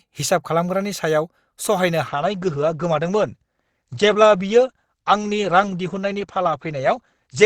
हिसाब खालामग्रानि सायाव सहायनो हानाय गोहोआ गोमादोंमोन, जेब्ला बियो आंनि रां दिहुन्नायनि फाला फैनायाव